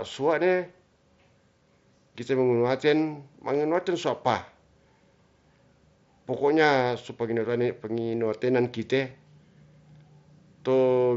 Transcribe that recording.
suwa'ne kite manguaten, manganuaten suapa, pokoknya pengi noa tenan kite to